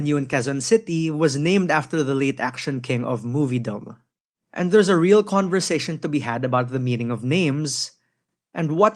in Quezon City was named after the late action king of moviedom. And there's a real conversation to be had about the meaning of names and what